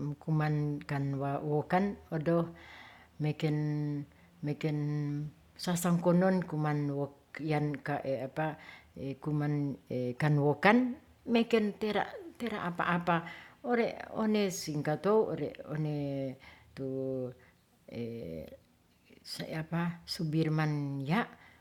omkuman kan wawoken odoh meken sasangkonon kuman kan woken meken tera' tera' apa apa ore' one singkatou ore' one tu sibirman ya'